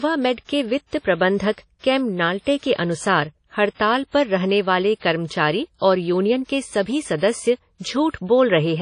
Novamed के वित्त प्रबंधक केम ग्नाल्टे के अनुसार हड़ताल पर रहने वाले कर्मचारी और यूनियन के सभी सदस्य झूठ बोल रहे